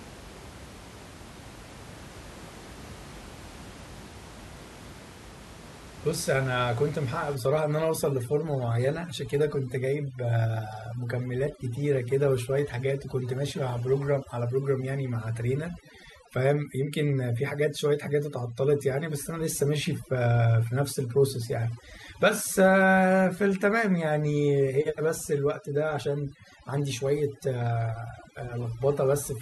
بص انا كنت محقق بصراحة ان انا اوصل لفورمة معينة عشان كده كنت جايب آه، مكملات كتيرة كده وشوية حاجات وكنت ماشي مع بروجرام على بروجرام يعني مع ترينر فاهم يمكن في حاجات شوية حاجات اتعطلت يعني بس أنا لسه ماشي في في نفس البروسيس يعني بس آه، في التمام يعني هي بس الوقت ده عشان عندي شوية آه، آه، لخبطة بس في